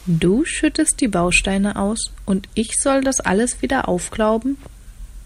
Du schüttest die Bausteine aus, und ich soll das alles wieder aufklauben?